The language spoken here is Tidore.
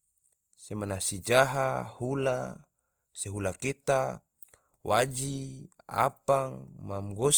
sema nasi jaha, hula, se hula keta, waji, apang, mam